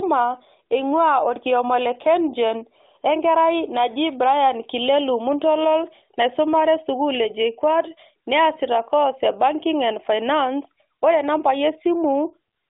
eingwaa orkioma le Kengen enkerai naji Brian Kilelu muntolol naisumare sukuul e JKUAT neasita (Ics)course banking and finance ore nampai e simu ....